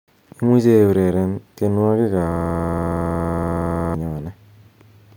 imuche eureren tienwogikab nenyone